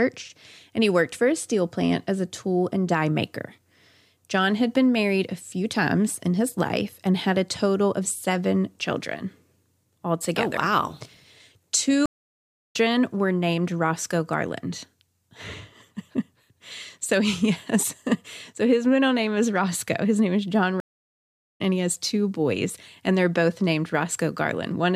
church and he worked for a steel plant as a tool and die maker. John had been married a few times in his life and had a total of seven children altogether. Oh, wow. Two children were named Roscoe Garland. So he has, so his middle name is Roscoe. His name is John and he has two boys, and they're both named Roscoe Garland. One